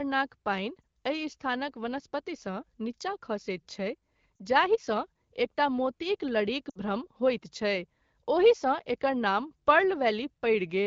झरनाक पानि एहि स्थानक वनस्पतिसँ नीचा खसैत छै, जाहिसँ एकटा मोतीक लड़ीक भ्रम होइत छै, ओहिसँ एकर नाम पर्ल वैली पड़ि